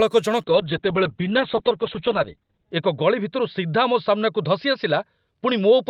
ଚାଳକ ଜଣକ ଯେତେବେଳେ ବିନା ସତର୍କ ସୂଚନାରେ ଏକ ଗଳି ଭିତରୁ ସିଧା ମୋ ସାମ୍ନାକୁ ଧସି ଆସିଲା, ପୁଣି ମୋ